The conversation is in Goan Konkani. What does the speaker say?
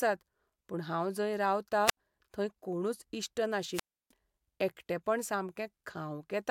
आसात पूण हांव जंय रावतां थंय कोणूच इश्ट नाशिल्ल्यान एकटेपण सामकें खावंक येता